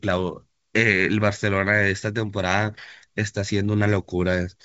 clavo. Eh, el Barcelona de esta temporada está siendo una locura.